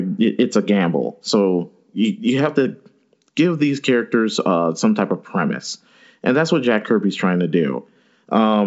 it, it's a gamble. So you you have to give these characters uh, some type of premise, and that's what Jack Kirby's trying to do. Um,